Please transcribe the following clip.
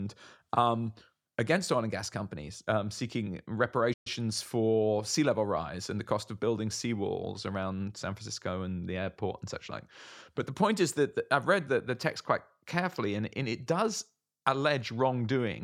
um, against oil and gas companies um, seeking reparations for sea level rise and the cost of building seawalls around san francisco and the airport and such like but the point is that i've read the, the text quite carefully and, and it does allege wrongdoing